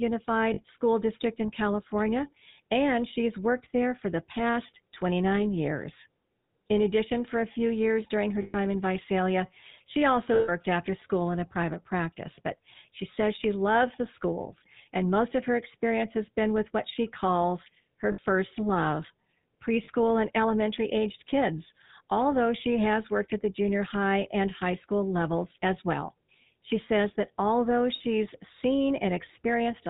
Unified School District in California, and she's worked there for the past 29 years. In addition, for a few years during her time in Visalia, she also worked after school in a private practice, but she says she loves the schools, and most of her experience has been with what she calls her first love preschool and elementary aged kids, although she has worked at the junior high and high school levels as well. She says that although she's seen and experienced a